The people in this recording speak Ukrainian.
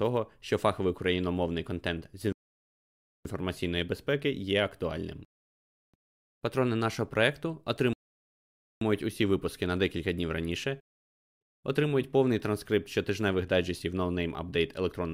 того, що фаховий україномовний контент з інформаційної безпеки є актуальним. Патрони нашого проекту отримують усі випуски на декілька днів раніше, отримують повний транскрипт щотижневих дайджестів No Name Update електронною